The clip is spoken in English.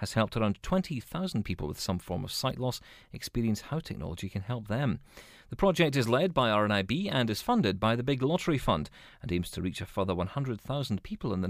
has helped around 20,000 people with some form of sight loss experience how technology can help them. The project is led by RNIB and is funded by the Big Lottery Fund and aims to reach a further 100,000 people in the